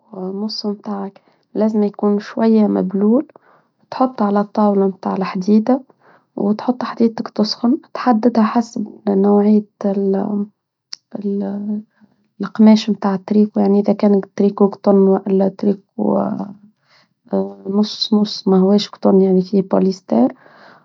مصو متاعك لازم يكون شوية مبلول بتحط على الطاولة متاع الحديدة وتحط حديدك تصخم بتحددها حسب نوعية القماش متاع تريكو يعني إذا كان تريكو قتن وإلا تريكو نص نص ما هواش قتن يعني فيه بوليستار